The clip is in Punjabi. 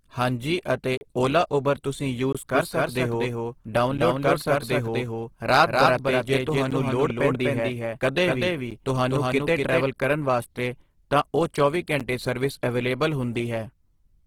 ਹਾਂਜੀ ਅਤੇ ਓਲਾ ਊਬਰ ਤੁਸੀਂ ਯੂਜ਼ ਕਰ ਸਕਦੇ ਹੋ ਡਾਊਨਲੋਡ ਕਰ ਸਕਦੇ ਹੋ ਰਾਤ ਬਰਾਤੇ ਜੇ ਤੁਹਾਨੂੰ ਲੋੜ ਪੈਂਦੀ ਹੈ ਕਦੇ ਵੀ ਤੁਹਾਨੂੰ ਕਿਤੇ ਟਰੈਵਲ ਕਰਨ ਵਾਸਤੇ ਤਾਂ ਉਹ ਚੌਵੀ ਘੰਟੇ ਸਰਵਿਸ ਅਵੇਲੇਬਲ ਹੁੰਦੀ ਹੈ